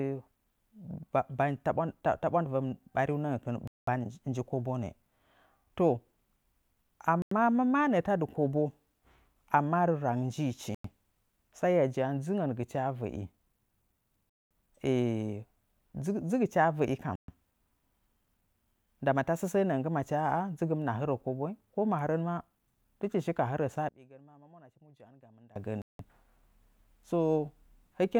ngənta ɓwandɨvə bariunəngən dzɨ bannɨ. Amma ma maa nəə tadɨ kobo, ammararang njiichi sai hiya nahan dzɨgɨchi a vəi. dzɨgɨchi a vəi kam ndama tasə səə nəə nggɨmachi ahah dzɨgɨmɨna hɨrə kobonyi, ko mahɨrən maa tichi shi ka hɨrə sə a ɓiyigən, ma mwanachi “mu ja'an gamɨn ndagənnɨ? So, hɨkin